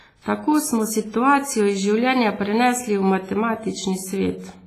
Tako smo situacijo iz življenja prenesli v matematični svet.